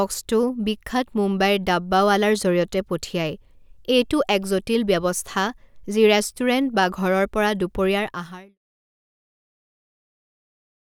বিখ্যাত মুম্বাইৰ ডাব্বাৱালাৰ জৰিয়তে পঠিয়ায়, এইটো এক জটিল ব্যৱস্থা যি ৰেষ্টুৰেণ্ট বা ঘৰৰ পৰা দুপৰীয়াৰ আহাৰ লৈ গৈ অফিচৰ মানুহক দিয়ে।